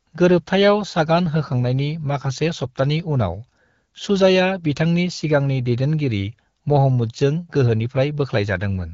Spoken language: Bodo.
गोरोबथायाव सागान होखांनायनि माखासे सप्तानि उनाव, शुजाया बिथांनि सिगांनि दैदेनगिरि महमूदजों गोहोनिफ्राय बोख्लाय जादोंमोन।